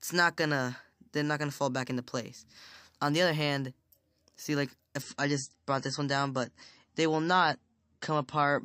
it's not gonna, they're not gonna fall back into place. On the other hand, see like, if I just brought this one down, but they will not come apart